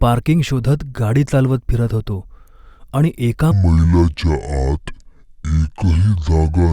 parking शोधत गाडी चालवत फिरत होतो आणि एका मैलाच्या आत एकही जागा